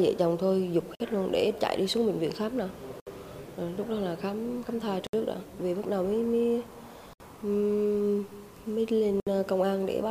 vợ chồng thôi dục hết luôn để chạy đi xuống bệnh viện khám nè rồi lúc đó là khám khám thai trước đã vì bắt đầu mới mới mới lên ờ, công an để